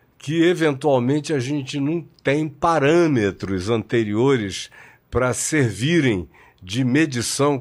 que eventualmente a gente não tem parâmetros anteriores para servirem de medição